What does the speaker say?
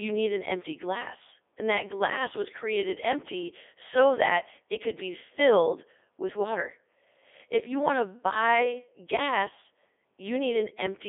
you need an empty glass. And that glass was created empty so that it could be filled with water. If you want to buy gas, you need an empty